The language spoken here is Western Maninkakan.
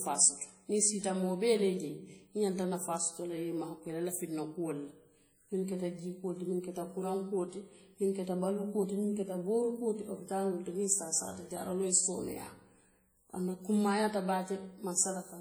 nafaa soto. I siita moo bee le jee, i ñanta nafaa soto la i ye le i lafinnna kuolu la: muŋ keta jii kuo, kuraŋ kuo ti, muŋ keta baluu kuo ti, muŋ keta boori kuo ti lopitaanoo to, niŋ i saasaata jaararoo ye sooneyaa, aduŋ a kunmaayaata baake le mansa